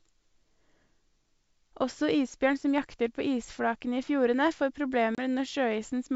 Også isbjørn som jakter på isflakene i fjordene får problemer når sjøisen